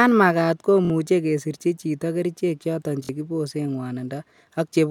makat ko muche kesirchi chito kerichek choton chegibosen ngwanindo ak